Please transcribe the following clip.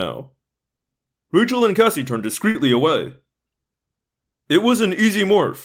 now. Rachel and Cassie turned discreetly away. It was an easy morph.